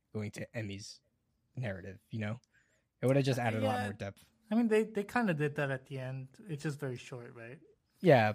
going to Emi's narrative, you know? It would have just added yeah. a lot more depth. I mean they they kind of did that at the end. It's just very short, right? Yeah,